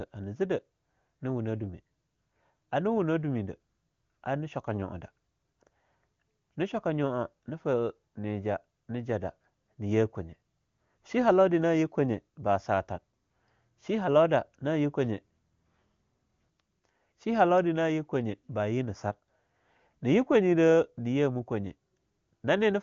hana zidah nawuna dumeh ana wuna dumidah anah shwaka nywa ada, na shwaka nyua na feh ne ja najada ne yeh kwanye. She halaudah na ye kwanye ba'a satan she halauda na ye kwanye ba'a yina-sar, na ye kwanye dah na yeh mah kwauye, nane nafa